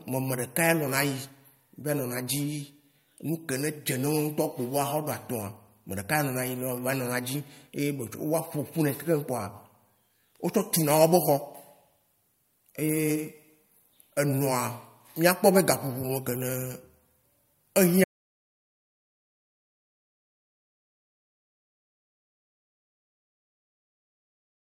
ameɖeka ya nɔna yi a va yi nɔ dzi nuke ne dze ne woa ŋ'tɔ kpo be woa tsɔ ɖo atɔ̃a. Me ɖeka nɔna yí va nɔna dzi, Ye be o va ƒoƒune kekeŋ kpoa, O tsɔ tsuna woa be xɔ. Eye, enɔa, mia kpɔ be gaƒoƒo ke ne ehiã